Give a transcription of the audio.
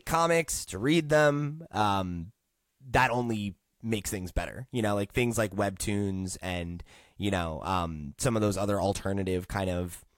comics, to read them, um, that only makes things better. You know, like things like webtoons and, you know, um, some of those other alternative kind of